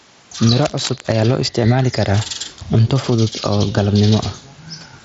Miro cusub ayaa loo isticmaali karaa cunto fudud oo galabnimo ah.